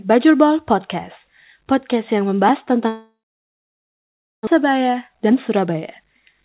Ball Podcast, podcast yang membahas tentang persebaya, dan Surabaya.